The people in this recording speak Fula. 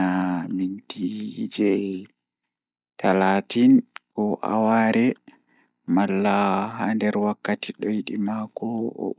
mintiije talatin malla aware malla haa nder wakkati doiɗi maako o